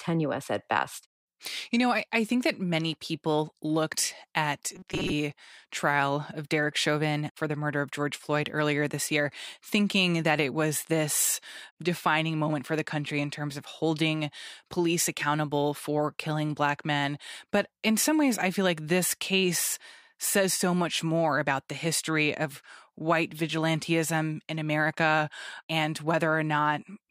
tenuous at best. You know, I, I think that many people looked at the trial of Derek Chauvin for the murder of George Floyd earlier this year, thinking that it was this defining moment for the country in terms of holding police accountable for killing black men. But in some ways, I feel like this case says so much more about the history of white vigilantism in America and whether or not